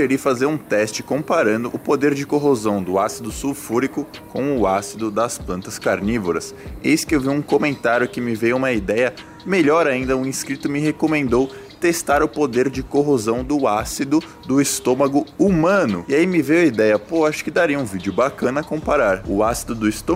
fazer um teste comparando o poder de corrosão do ácido sulfúrico com o ácido das plantas carnívoras. Eis que eu vi um comentário que me veio uma ideia melhor ainda, um inscrito me recomendou testar o poder de corrosão do ácido do estômago humano. E aí me veio a ideia, pô, acho que daria um vídeo bacana comparar o ácido do estômago